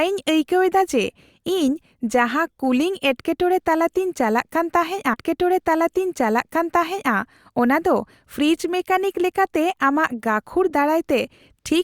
ᱟᱹᱭᱠᱟᱹᱣ ᱮᱫᱟ ᱡᱮ , ᱤᱧ ᱡᱟᱦᱟᱸ ᱠᱩᱞᱤᱝ ᱮᱴᱠᱮᱴᱚᱲᱮ ᱛᱟᱞᱟᱛᱮᱧ ᱪᱟᱞᱟᱜ ᱠᱟᱱ ᱛᱟᱦᱮᱸᱜᱼᱟ ᱚᱱᱟ ᱫᱚ ᱯᱷᱨᱤᱡᱽ ᱢᱮᱠᱟᱱᱤᱠ ᱞᱮᱠᱟᱛᱮ ᱟᱢᱟᱜ ᱜᱟᱹᱠᱷᱩᱲ ᱫᱟᱨᱟᱭᱛᱮ ᱴᱷᱤᱠ